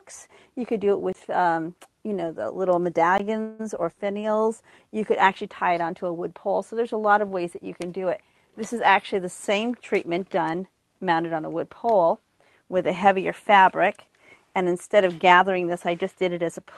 hooks. You could do it with, um, you know, the little medallions or finials. You could actually tie it onto a wood pole. So there's a lot of ways that you can do it. This is actually the same treatment done mounted on a wood pole with a heavier fabric. And instead of gathering this, I just did it as a